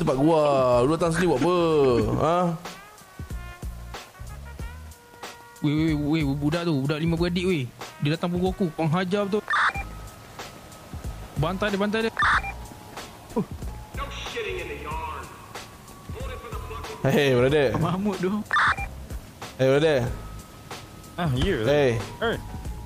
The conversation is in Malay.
tempat gua. Lu datang sini buat apa? ha? Weh weh weh budak tu budak lima beradik weh. Dia datang pukul aku. Kau hajar betul. Bantai dia bantai dia. Uh. Hey brother. Mahmud tu. Hey brother. Ah, you. Ya, hey. Eh.